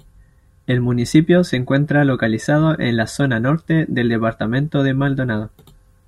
El municipio se encuentra localizado en la zona norte del departamento de Maldonado.